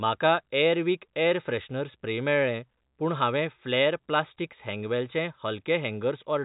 म्हाका Airwick air freshener spray मेळ्ळें पूण हांवें फ्लॅर प्लास्टिक्स हँगवेलचे हलके हँगर्स